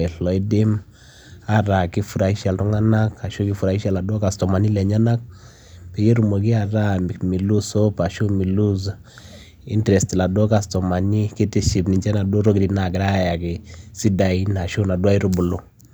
loidim ataa kifuraisha iltung'anak ashu kifuraisha iladuo kastomani lenyenak peyie etumoki ataa mei loose hope ashu mei loose interest iladuo kastomani kitiship ninche inaduo tokitin nagirae ayaki sidai ashu inaduo aitubulu.